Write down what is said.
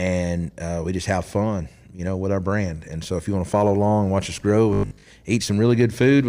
and uh, we just have fun, you know, with our brand. And so if you want to follow along, watch us grow and eat some really good food